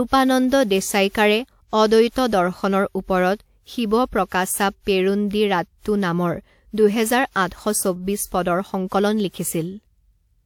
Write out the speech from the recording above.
স্বাৰূপানন্দ দেশাইকাৰে অদ্বৈত দৰ্শনৰ ওপৰত শিৱপ্ৰকাচাপ পেৰুন্দিৰাট্টু নামৰ দুহেজাৰ আঠ শ চৌব্বিছ পদৰ সংকলন লিখিছিল।